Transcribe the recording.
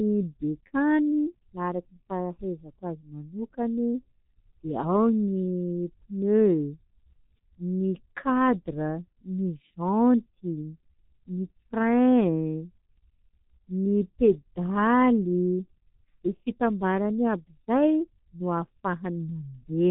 bekany laha araky ny fahaizako azy manokany de ao gny pneu, gny cadra, ny janty, ny frein, ny pedaly, e fitambarany aby zay no afahany mandeha.